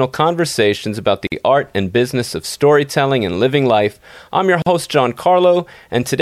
conversations about the art and business of storytelling and living life. I'm your host, John Carlo, and